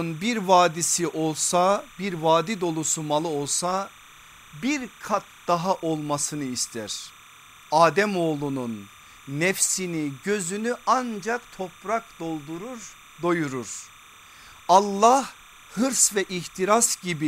bir vadisi olsa bir vadi dolusu malı olsa bir kat daha olmasını ister. Adem oğlunun nefsini gözünü ancak toprak doldurur doyurur. Allah hırs ve ihtiras gibi